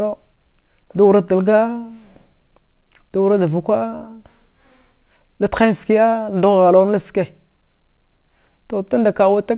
dawurad dalga, dawurad vuka da tghidan fkee dghud ghalwagh nachske to tunda kaɗwudta